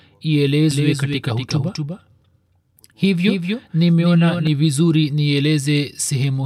ielezwe katika hutuba hivyo nimeona ni vizuri nieleze sehemu